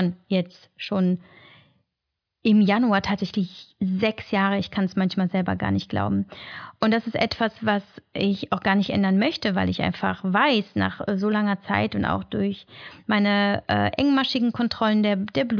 jetzt schon im Januar tatsächlich sechs Jahre. Ich kann es manchmal selber gar nicht glauben. Und das ist etwas, was ich auch gar nicht ändern möchte, weil ich einfach weiß, nach äh, so langer Zeit und auch durch meine äh, engmaschigen Kontrollen der, der